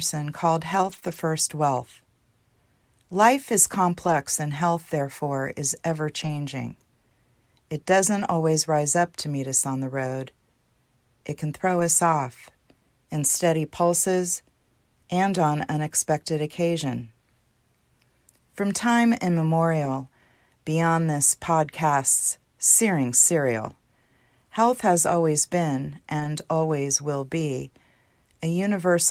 called health the first wealth. Life is complex and health, therefore, is ever changing. It doesn't always rise up to meet us on the road. It can throw us off in steady pulses and on unexpected occasion. From time immemorial, beyond this podcast's searing serial, health has always been and always will be a universal